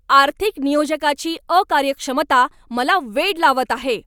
आर्थिक नियोजकाची अकार्यक्षमता मला वेड लावत आहे!